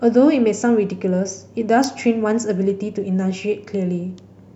although it may sound ridiculous it does train one's ability to enunciate clearly